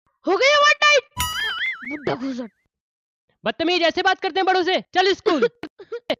हो गई बदतमीज ऐसे बात करते हैं बड़ों से चल स्कूल